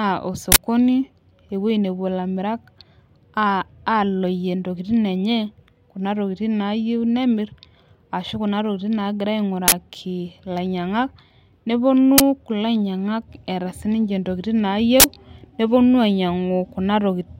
osokoni ewueji nepuo ilamirak aaloyie ntokitin enye. kuna tokitin naayieu nemir. ashy Kuna tokitin naagirae aamiraki ilainyangak. nepuonu kulo ainyiangak eeta sii ninche ntokitin naayieu nepuonu ainyiangu Kuna tokitin